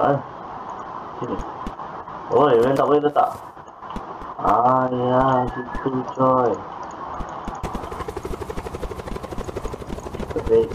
tahu Oh, ini tak boleh letak ai, yeah, he's pretty good. Vì